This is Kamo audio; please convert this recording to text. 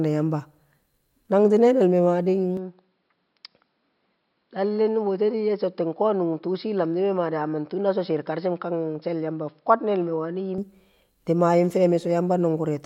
ne yamba, nang shi̱ nene̱l me lallai nubushe ye so ting so ko tuu shilam shi so ni mag de di ko kwad nedel me wani yimdi mayim feeme̱ so yamba nu̱ngu̱r ye